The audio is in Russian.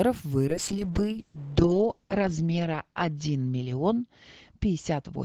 выросли бы до размера 1 миллион 58